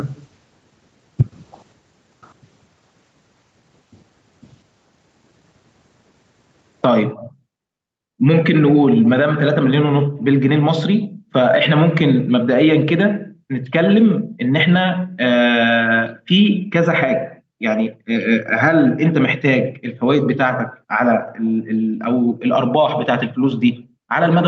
طيب ممكن نقول ما دام 3 مليون ونص بالجنيه المصري فاحنا ممكن مبدئيا كده نتكلم ان احنا آه، في كذا حاجه يعني آه، آه، هل انت محتاج الفوائد بتاعتك على ال- ال- او الارباح بتاعت الفلوس دي على المدى